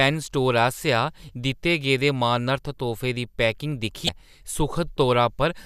pen store आसेआ दित्ते गेदे मानार्थ तोह्फे दी पैकिंग दिक्खियै सुखद तौरा पर